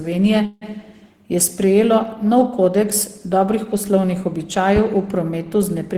Slovenije je sprejelo nov kodeks dobrih poslovnih običajev v prometu z